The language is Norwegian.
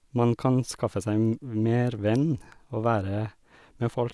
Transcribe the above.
Man kan skaffe seg m mer venn å være med folk.